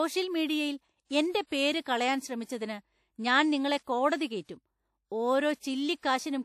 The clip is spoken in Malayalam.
സോഷ്യൽ മീഡിയയില്‍ എന്‍റെ പേര് കളയാന്‍ ശ്രമിച്ചതിന് ഞാൻ നിങ്ങളെ കോടതി കേറ്റും. ഓരോ ചില്ലിക്കാശിനും